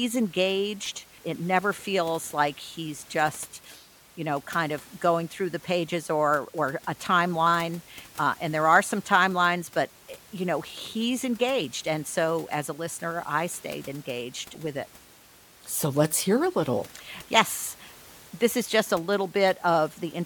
engaged. It never feels like he's just you know kind of going through the pages or or a timeline uh, and there are some timelines but eh, you know he's engaged and so as a listener i stayed engaged with it so let's hear a little yes this is just a little bit of the